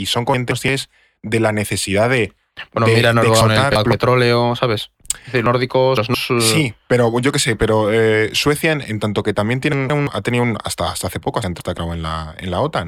y son conscientes de la necesidad de. Bueno, mira explotar... con el petróleo, ¿sabes? Es decir, los nórdicos. Eh, sí, pero yo qué sé, pero eh, Suecia, en, tanto que también tiene un. ha tenido un. hasta, hasta hace poco, hasta que ha entrado en la, en la OTAN.